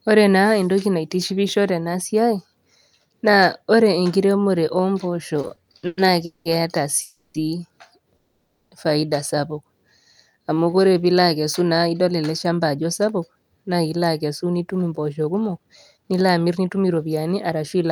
Ore naa entoki naitishipisho tenasiai naa ore enkiremore omposho naa keetaa sii faida sapuk amu ore pilo akesu idol eleshamba ajo esapuk naa ilo akesu nitum imposho kumok nilo amir nitum iropiyiani arashu